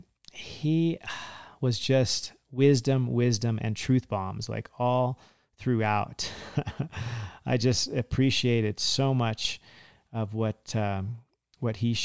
he was just wisdom, wisdom, and truth bombs like all throughout. I just appreciated so much of what um, what he